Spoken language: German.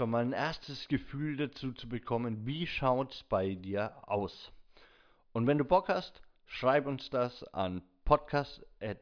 mal ein erstes Gefühl dazu zu bekommen, wie schaut es bei dir aus. Und wenn du Bock hast, schreib uns das an